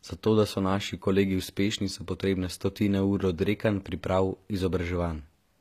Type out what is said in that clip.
Za to, da so naši kolegi uspešni, so potrebne stotine ur odrekanj, priprav, izobraževanj.